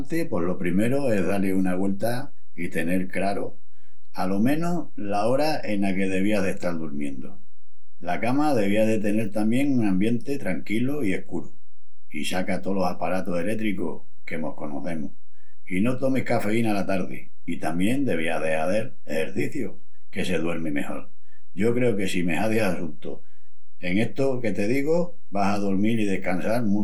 pos lo primeru es da-li una güelta i tenel craru alo menus la ora ena que devías d'estal durmiendu. La cama devía de tenel tamién un ambienti tranquilu i escuru. I saca tolos aparatus elétricus, que mos conocemus, i no tomis cafeína ala tardi. I tamién devías de hazel exerciciu, que se duermi mejol. Yo creu que si me hazis assuntu en estu que te digu vas a dormil i descansal muchu